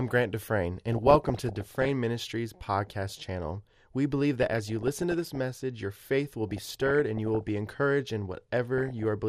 Grant Dufresne, and welcome to Dufresne Ministries podcast channel. We believe that as you listen to this message, your faith will be stirred and you will be encouraged in whatever you are